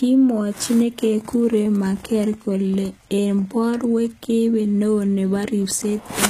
Kimwachi nekekure Merker kolu eng borwek kiibe neo nebo ribset eng